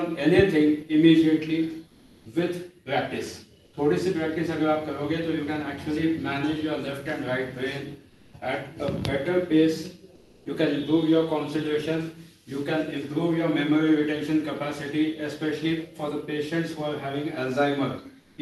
on anything immediately with practice. थोड़ी सी practice अगर आप to तो you can actually manage your left and right brain at a better pace you can improve your concentration you can improve your memory retention capacity, especially for the patients who are having Alzheimer.